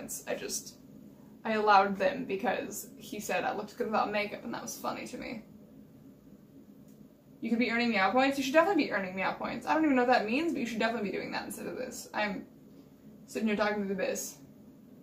I just, I allowed them because he said I looked good without makeup and that was funny to me. You could be earning meow points. You should definitely be earning meow points. I don't even know what that means, but you should definitely be doing that instead of this. I'm sitting here talking to the biz.